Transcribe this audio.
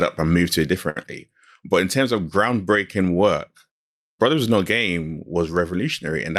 up and moved to it differently. But in terms of groundbreaking work, Brothers No Game was revolutionary and